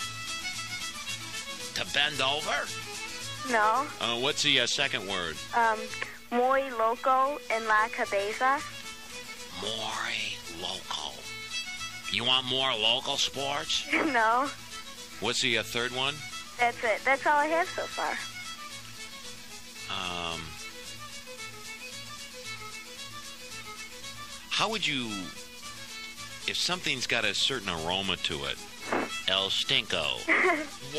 To bend over? No. Uh, what's the uh, second word? Um, muy loco en la cabeza more local. You want more local sports? no. What's the uh, third one? That's it. That's all I have so far. Um, how would you, if something's got a certain aroma to it, El Stinko?